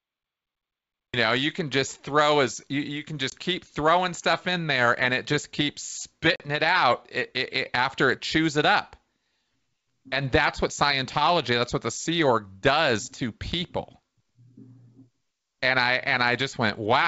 know, you can just throw as you, you can just keep throwing stuff in there and it just keeps spitting it out it, it, it, after it chews it up. And that's what Scientology, that's what the Sea Org does to people and I and I just went, "Wow,